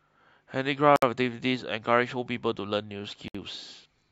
handicraft activities encourage old people to learn new skills